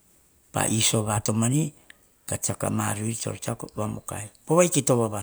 Pa iso vatomani ka tsiako maar buar veri tsor tsiako amukai pavo mukai to